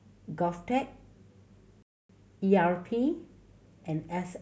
GovTech E R P and S